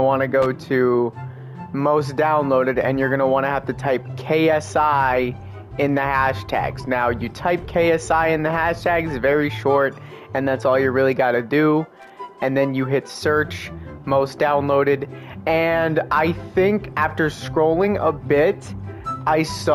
want to go to most downloaded and you're going to want to have to type KSI in the hashtags. Now, you type KSI in the hashtags, very short, and that's all you really got to do. And then you hit search most downloaded. And I think after scrolling a bit, I saw